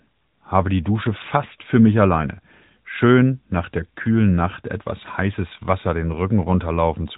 Habe die Dusche fast für mich alleine. Schön nach der kühlen Nacht etwas heißes Wasser den Rücken runterlaufen zu